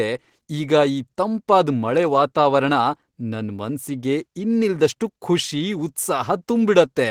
ಈಗ ಈ ತಂಪಾದ್ ಮಳೆ ವಾತಾವರಣ ನನ್ ಮನ್ಸಿಗೆ ಇನ್ನಿಲ್ದಷ್ಟು ಖುಷಿ, ಉತ್ಸಾಹ ತುಂಬ್ಬಿಡತ್ತೆ.